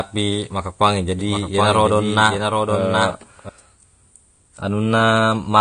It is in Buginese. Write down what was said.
narapi makkukuangnge. Jadi yenarodo onnaq anunna